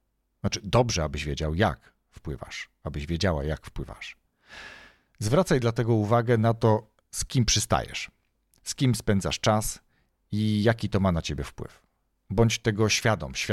Znaczy, dobrze, abyś wiedział, jak wpływasz, abyś wiedziała, jak wpływasz. Zwracaj dlatego uwagę na to, z kim przystajesz, z kim spędzasz czas i jaki to ma na Ciebie wpływ. Bądź tego świadom,